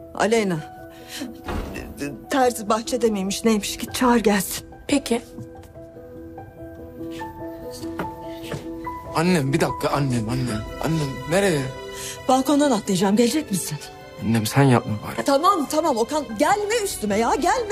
Aleyna. Terzi bahçede miymiş neymiş git çağır gelsin. Peki. Annem bir dakika annem annem. Annem nereye? Balkondan atlayacağım gelecek misin? Annem sen yapma bari. E, tamam tamam Okan gelme üstüme ya gelme.